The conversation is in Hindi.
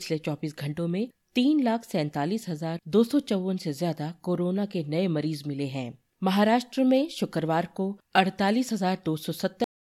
पिछले 24 घंटों में तीन लाख सैतालीस हजार दो सौ चौवन ऐसी ज्यादा कोरोना के नए मरीज मिले हैं महाराष्ट्र में शुक्रवार को अड़तालीस हजार दो सौ सत्तर लोगों